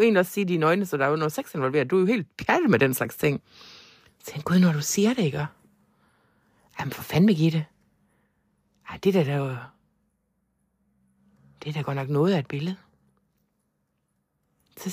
egentlig også sige dine øjne, så der er jo noget sex involveret. Du er jo helt pjattet med den slags ting. Så han, gud, når du siger det, ikke? Jamen, for fanden, det? Ej, det der, der det er da godt nok noget af et billede. Så